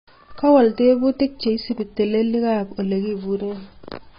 kowol tebutik cheisubi telelik ab olekiburen